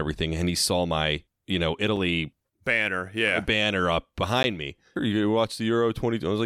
everything, and he saw my, you know, Italy banner, yeah, banner up behind me. You watch the Euro 20. I was like,